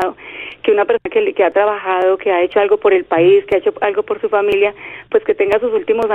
que una persona que, ha trabajado, que ha hecho algo por el país, que ha hecho algo por su familia, pues que tenga sus últimos